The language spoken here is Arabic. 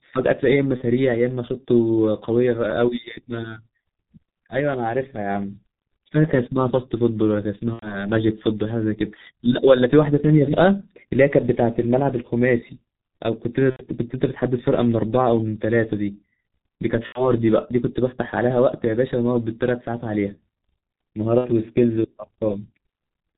فجأة تلاقيه يا اما سريع يا اما شوطه قويه قوي يا اما ايوه انا عارفها يا عم مش فاكر كان اسمها فاست فوتبول ولا كان اسمها ماجيك فوتبول حاجه زي كده لا ولا في واحده تانية بقى اللي هي كانت بتاعه الملعب الخماسي او كنت انت بت... كنت انت بتحدد فرقه من اربعه او من ثلاثه دي دي كانت دي بقى دي كنت بفتح عليها وقت يا باشا ونقعد بالثلاث ساعات عليها مهارات وسكيلز وارقام